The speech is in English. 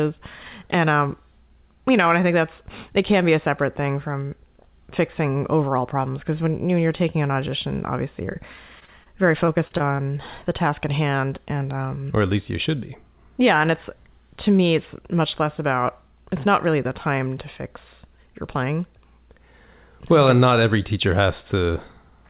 is. And, um, you know, and I think that's, it can be a separate thing from fixing overall problems. Cause when you're taking an audition, obviously you're very focused on the task at hand and, um, or at least you should be. Yeah. And it's, to me, it's much less about, it's not really the time to fix your playing. Well, and not every teacher has to